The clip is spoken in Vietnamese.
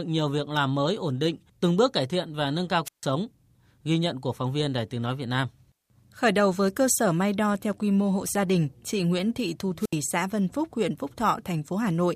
nhiều việc làm mới ổn định, từng bước cải thiện và nâng cao sống. Ghi nhận của phóng viên Đài Tiếng Nói Việt Nam. Khởi đầu với cơ sở may đo theo quy mô hộ gia đình, chị Nguyễn Thị Thu Thủy, xã Vân Phúc, huyện Phúc Thọ, thành phố Hà Nội